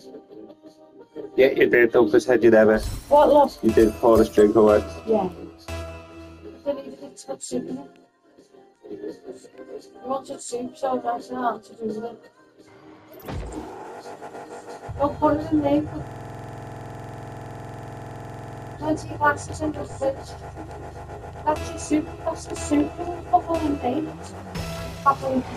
Yeah, you did. Douglas said you'd What, love? You did pour us drink away. Yeah. I didn't even wanted soup, so I don't to do with it. Don't put it in there, put plenty of access in the fridge. That's your soup, that's the soup, you can put all in there. Happily